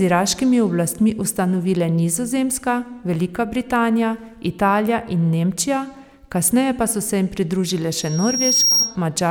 iraškimi oblastmi ustanovile Nizozemska, Velika Britanija, Italija in Nemčija, kasneje pa so se jim pridružile še Norveška,